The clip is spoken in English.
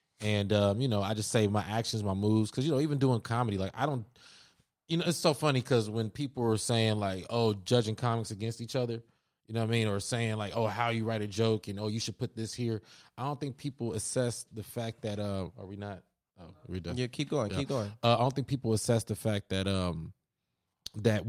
and um, you know, I just say my actions, my moves, because you know, even doing comedy, like I don't you know, it's so funny because when people are saying like, "Oh, judging comics against each other," you know what I mean, or saying like, "Oh, how you write a joke," and "Oh, you should put this here." I don't think people assess the fact that uh, are we not? Oh, we're done. Yeah, keep going, yeah. keep going. Uh, I don't think people assess the fact that um that